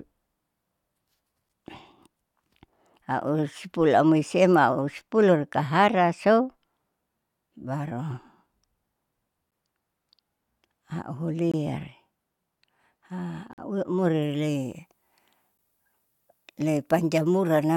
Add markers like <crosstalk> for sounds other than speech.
au ispul amoi siem au spul ulu kahara sou, baru au huliari <hesitation> moriale le panjamuranam